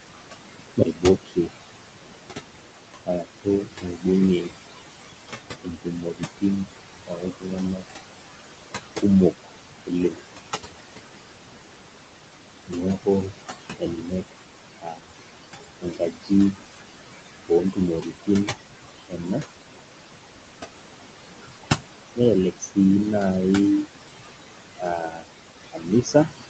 naibokie arashu naibungie intomoritin oltunganak kumok oleng'. Neeku elelek aa enkaji oontumoritin ena, nelelek sii naai aa kanisa,